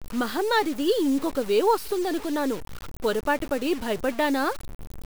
మహమ్మారిది ఇంకొక వేవ్ వస్తోందనుకున్నాను. పొరపాటు పడి భయపడ్డానా?